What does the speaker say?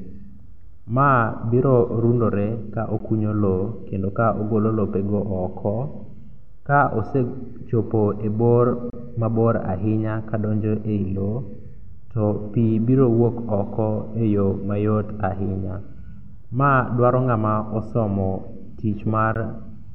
Ma biro rundore ka okunyo lo kendo ka ogolo lopego oko ka osechopo e bor mabor ahinya kadonjo ei lo to pi biro wuok oko e yo mayot ahinya. Ma dwaro ng'ama osomo tich mar